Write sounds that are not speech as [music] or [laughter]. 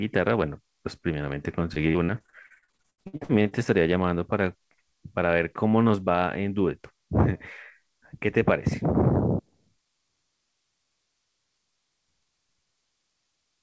guitarra. Bueno, pues primeramente conseguir una. Y también te estaría llamando para, para ver cómo nos va en dueto. [laughs] ¿Qué te parece?